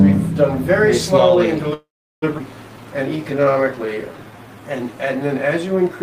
very slowly and deliberately and economically. And, and then as you increase,